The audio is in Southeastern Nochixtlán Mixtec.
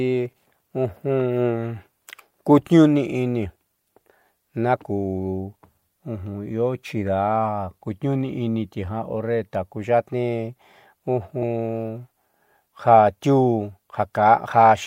kuutniuni naku io chidaá kutniuniti jiaa horre takuyaátnii ja tiuu ja